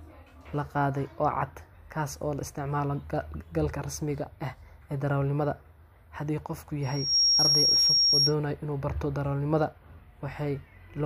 la qaaday oo cad, kaas oo loo isticmaalo galka rasmiga ah ee darawalnimada. Haddii qofku yahay arday cusub oo doonaya inuu barto darawalnimada, waxaa loo